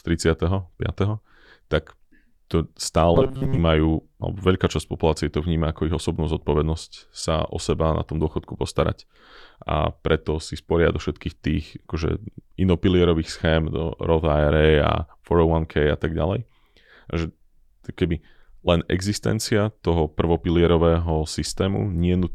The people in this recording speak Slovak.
35. tak to stále vnímajú, alebo veľká časť populácie to vníma ako ich osobnú zodpovednosť sa o seba na tom dôchodku postarať. A preto si sporia do všetkých tých akože inopilierových schém, do Roth IRA a 401k a tak ďalej. Že keby len existencia toho prvopilierového systému nenutne